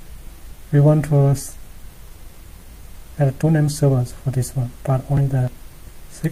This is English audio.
we want to add two name servers for this one but only the second